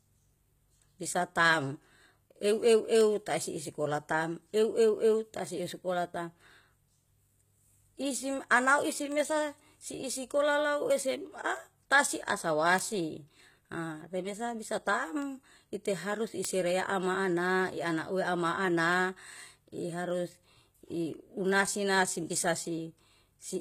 bisa taem euw euw euw taise isikola tam, euw euw euw taisi iskola taem. Isi anau isi mesa si isikola lae esema tasi asawasi, a remsa bisa taem ite harus isirea ama anna iana uew ama ana iharus iunasi nasi bisa si